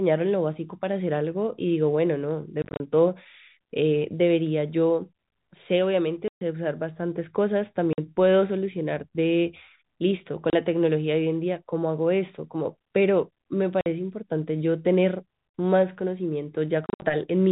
enseñaron lo básico para hacer algo y digo, bueno, no, de pronto eh, debería yo, sé obviamente, sé usar bastantes cosas, también puedo solucionar de, listo, con la tecnología de hoy en día, ¿cómo hago esto? ¿Cómo? Pero me parece importante yo tener más conocimiento ya como tal en mi